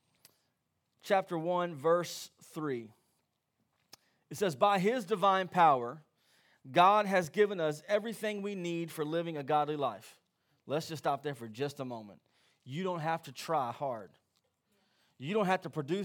Chapter 1, verse 3. It says, By his divine power, God has given us everything we need for living a godly life. Let's just stop there for just a moment. You don't have to try hard. You don't have to produce